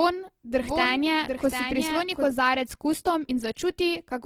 Vonj, drhtenje, ko si prisloni kozarec k ustom in začuti, kako